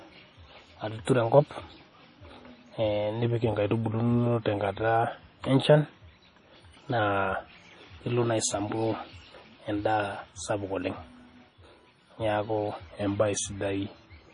atuturo enkop nipik in`daiki inonok tenkata enchan naa ilo naa aisampu en`daa sapuk oleng. Niaku em`bae sidai